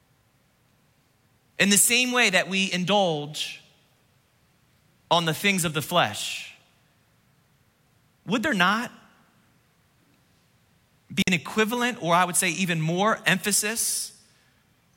in the same way that we indulge on the things of the flesh, would there not an equivalent, or I would say even more, emphasis